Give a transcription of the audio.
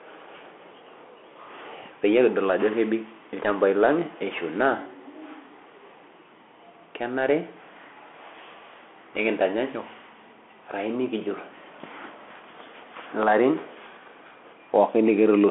peyie kidol ajo kepik lchambai lang ishu na kenare nikijut larin pooki otulusoitie